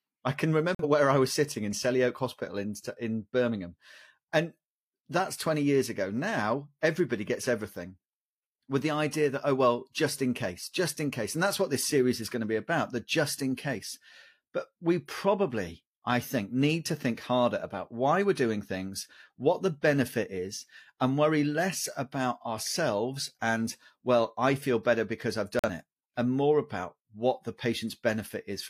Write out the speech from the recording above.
I can remember where I was sitting in Selly Oak Hospital in, in Birmingham. And that's 20 years ago. Now everybody gets everything with the idea that, oh, well, just in case, just in case. And that's what this series is going to be about the just in case. But we probably, I think, need to think harder about why we're doing things, what the benefit is, and worry less about ourselves and, well, I feel better because I've done it and more about what the patient's benefit is